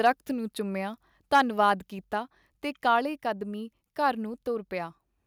ਦਰਖ਼ਤ ਨੂੰ ਚੁੰਮਿਆਂ, ਧੰਨਵਾਦ ਕੀਤਾ ਤੇ ਕਾਹਲੇ ਕਦਮੀ ਘਰ ਨੂੰ ਤੁਰ ਪਿਆ .